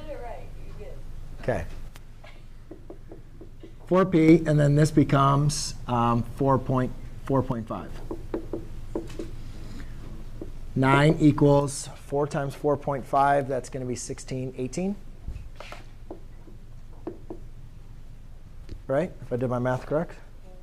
Okay. 4p, and then this becomes um, 4.4.5. 9 equals 4 times 4.5. That's going to be 16, 18. Right? If I did my math correct.